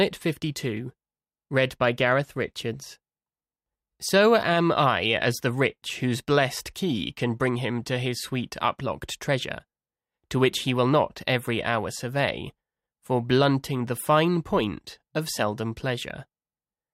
Sonnet 52, read by Gareth Richards. So am I as the rich whose blessed key can bring him to his sweet uplocked treasure, to which he will not every hour survey, for blunting the fine point of seldom pleasure.